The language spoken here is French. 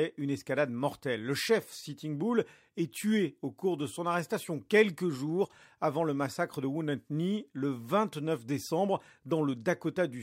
une escalade mortelle. Le chef Sitting Bull est tué au cours de son arrestation quelques jours avant le massacre de Wounded le 29 décembre dans le Dakota du